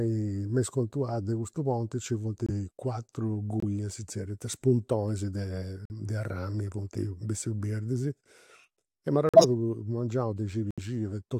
is contuadas de custu ponti nci funt cuatru guglias, si zerriant, spuntonis de arramini, funt bessius birdis. E m'arregodu unu mengianu de, fiat